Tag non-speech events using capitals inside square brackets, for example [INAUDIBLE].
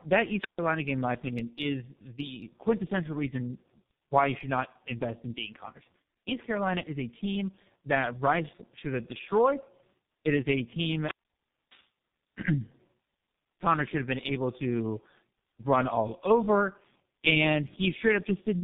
that East Carolina game, in my opinion, is the quintessential reason why you should not invest in Dean Connors. East Carolina is a team that Rice should have destroyed. It is a team [CLEARS THROAT] Connor should have been able to run all over and he straight up just did